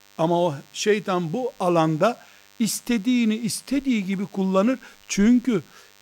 Ama o şeytan bu alanda istediğini istediği gibi kullanır. Çünkü